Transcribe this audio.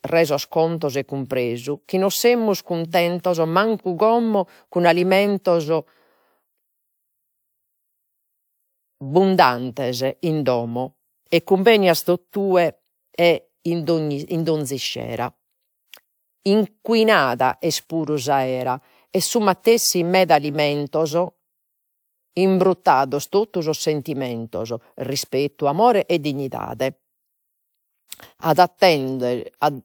resos contos e cumpresu chi no semus cuntentos mancu como, cun alimentos bundantes, in domo e cumbenios tottue e in donzi iscera. Inquinada es puru s'aera, e su matessi meda alimentos, imbruttados totu sos sentimentos rispettu, amore e dignidade. ad atte